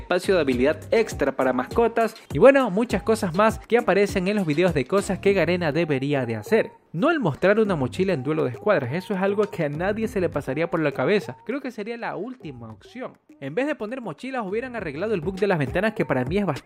espacio de habilidad extra para mascotas y bueno, muchas cosas más que aparecen en los videos de cosas que Garena debería de hacer. No el mostrar una mochila en duelo de escuadras, eso es algo que a nadie se le pasaría por la cabeza. Creo que sería la última opción. En vez de poner mochilas, hubieran arreglado el bug de las ventanas que para mí es bastante